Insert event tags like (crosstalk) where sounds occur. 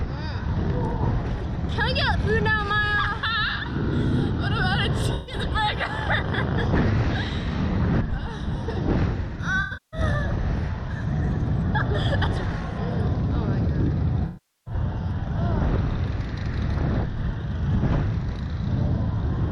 tuna mile. (laughs) what about a cheeseburger?